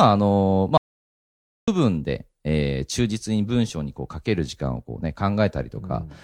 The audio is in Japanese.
ああの、ま部分で、えー、忠実に文章にこうかける時間をこう、ね、考えたりとか、うん、